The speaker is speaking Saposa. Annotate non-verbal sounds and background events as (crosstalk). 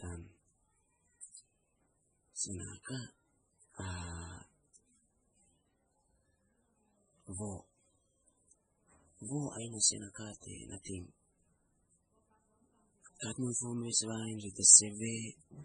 tan, sen na ka (hesitation) (noise) voo. Voo ai naa sen na kaa te (noise) nating kat non fo mes vainy ri te sevee (noise)